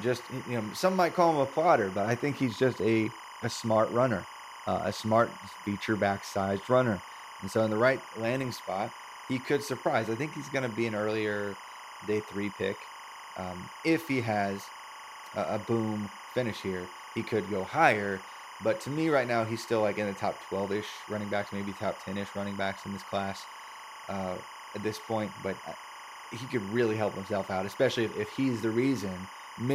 just you know, some might call him a plotter, but I think he's just a a smart runner, uh, a smart feature back sized runner. And so in the right landing spot, he could surprise. I think he's going to be an earlier day three pick. Um, if he has a, a boom finish here, he could go higher. But to me, right now, he's still like in the top 12 ish running backs, maybe top 10 ish running backs in this class uh, at this point. But I, uh, he could really help himself out, especially if, if he's the reason